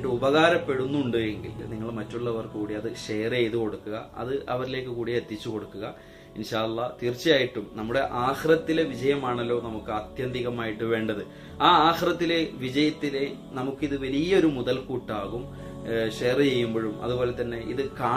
ഉപകാരപ്പെടുന്നുണ്ട് എങ്കിൽ നിങ്ങൾ മറ്റുള്ളവർ കൂടി അത് ഷെയർ ചെയ്ത് കൊടുക്കുക അത് അവരിലേക്ക് കൂടി എത്തിച്ചു കൊടുക്കുക ഇൻഷാല്ല തീർച്ചയായിട്ടും നമ്മുടെ ആഹ്രത്തിലെ വിജയമാണല്ലോ നമുക്ക് ആത്യന്തികമായിട്ട് വേണ്ടത് ആ ആഹ്രത്തിലെ വിജയത്തിലെ നമുക്കിത് വലിയൊരു മുതൽക്കൂട്ടാകും ഷെയർ ചെയ്യുമ്പോഴും അതുപോലെ തന്നെ ഇത്